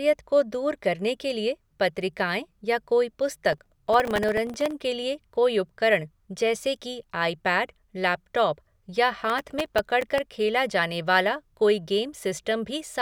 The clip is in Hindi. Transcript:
को दूर करने के लिए पत्रिकाएँ या कोई पुस्तक और मनोरंजन के लिए कोई उपकरण जैसे कि आईपैड, लैपटॉप या हाथ में पकड़ कर खेला जाने वाला कोई गेम सिस्टम भी